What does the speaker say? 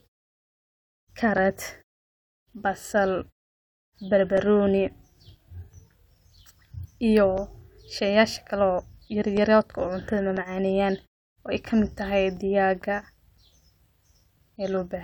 karat, basal, barbanoni iyo shayasha kalo yaryaradka oo cuntada macaaneyaan oo ay kamid tahay digaaga ya loo